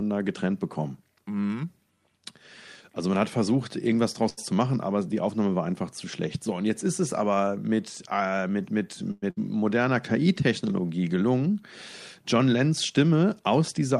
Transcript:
voneinander getrennt bekommen. Mhm. Also man hat versucht, irgendwas draus zu machen, aber die Aufnahme war einfach zu schlecht. So, und jetzt ist es aber mit, äh, mit, mit, mit moderner KI-Technologie gelungen, John Lenz Stimme aus dieser